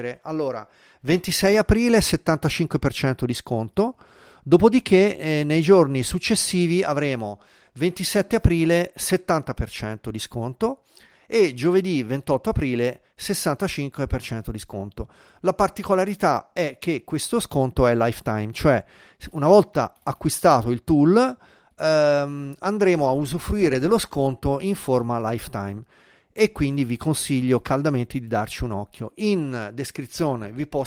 Allora, 26 aprile 75% di sconto, dopodiché eh, nei giorni successivi avremo 27 aprile 70% di sconto e giovedì 28 aprile 65% di sconto. La particolarità è che questo sconto è lifetime, cioè una volta acquistato il tool ehm, andremo a usufruire dello sconto in forma lifetime e quindi vi consiglio caldamente di darci un occhio. In descrizione vi posto